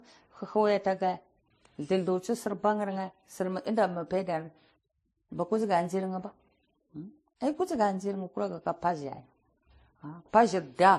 hawi d ga, ku lusi sur bana inta mini baitari bakusi ka sorkyiba kura ka sikye kura pasi, pasir da